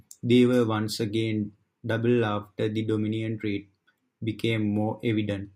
They were once again doubled after the Dominion threat became more evident.